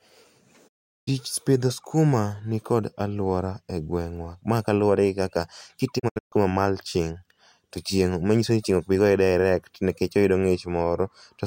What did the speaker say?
Tich pidho skuma nikod aluora e gwengwa, ma kaluore gi kaka kitimo ne skuma mulching to chieng',manyisoni chieng' okbi goye direct nikech oyudo ngich moro to